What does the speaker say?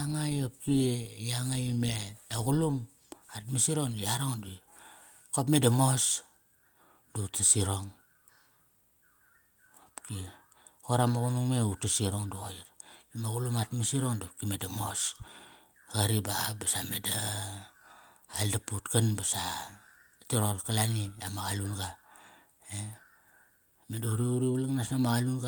yanga i opki, yanga i me, e qulum at mas irong di yarong di kop me da mos da utas irong. Qopki qoir ama qunung me di utas irong. Me qulum atmas irong dopki me da mas. Qari ba, ba sa meda aldap pa ut-kan basa, tote ror kalani i ama qalun-gai meda uri, uri valangnas nama qalun-ga,